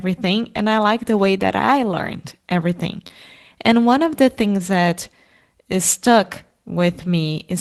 everything, and I like the way that I learned everything. And one of the things that stuck with me is